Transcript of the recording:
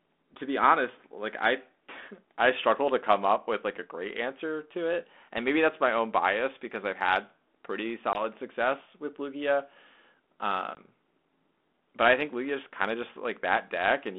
to be honest, like I I struggle to come up with like a great answer to it. And maybe that's my own bias because I've had pretty solid success with Lugia. Um but I think Lugia is kind of just like that deck and